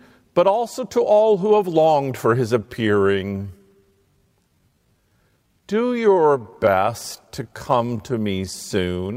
but also to all who have longed for his appearing. Do your best to come to me soon.